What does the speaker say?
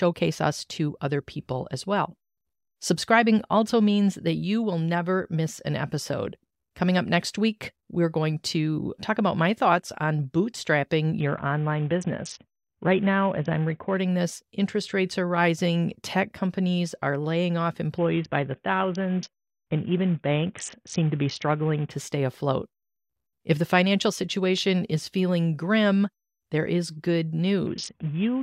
showcase us to other people as well. Subscribing also means that you will never miss an episode. Coming up next week, we're going to talk about my thoughts on bootstrapping your online business. Right now, as I'm recording this, interest rates are rising, tech companies are laying off employees by the thousands, and even banks seem to be struggling to stay afloat. If the financial situation is feeling grim, there is good news. You